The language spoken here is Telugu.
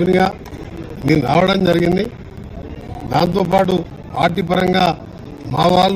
సభ్యునిగా నేను రావడం జరిగింది దాంతోపాటు పార్టీ పరంగా మా వాళ్ళు